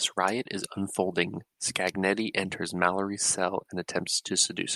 this riot is unfolding, Scagnetti enters Mallory's cell and attempts to seduce